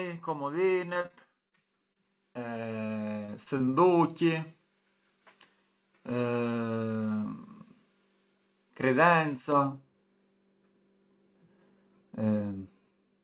komodhinet, sunduqi, kridhenca,